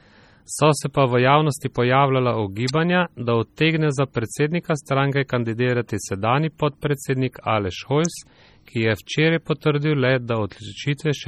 So se pa v javnosti pojavljala ugibanja, da utegne za predsednika stranke kandidirati sedanji podpredsednik Aleš Hojs, kije včeraj potrdil le, da odločitve še